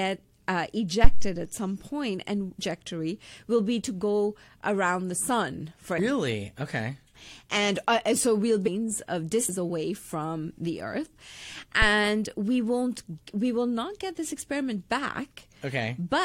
get uh, ejected at some point, and trajectory will be to go around the sun, for oh, really? Okay. And uh, so we'll kinds of distances away from the Earth, and we won't, we will not get this experiment back Okay. But